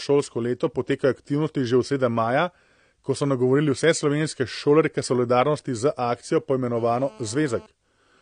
šolsko leto potekajo aktivnosti že od srede maja, ko so nagovorili vse slovenske šolarje k solidarnosti z akcijo poimenovano Zvezek.